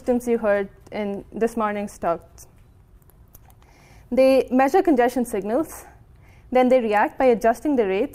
systems you heard in this morning's talk. They measure congestion signals then they react by adjusting the rates